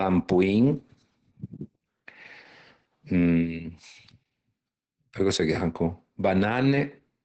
lampoin, mmmh, peu cöse gh'é ancon, bannane.